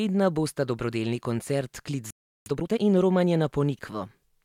tedna bosta dobrodelni koncert Klic dobrote in romanje na Ponikvo.